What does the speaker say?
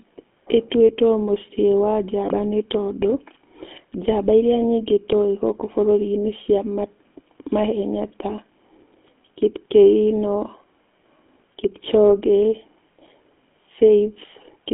ĩtuwĩtwo mũciĩ wa njamba nĩ tondũ, njamba ĩrĩa nyingĩ tũĩ gũkũ bũrũri -inĩ cia mahenya ta Kipkĩino, Kipchoge, Faith